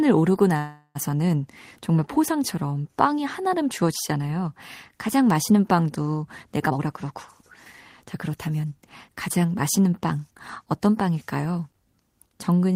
오르고 나서는 정말 포상처럼 빵이 하나름 주어지잖아요. 가장 맛있는 빵도 내가 먹으라 그러고. 자, 그렇다면 가장 맛있는 빵, 어떤 빵일까요? 정근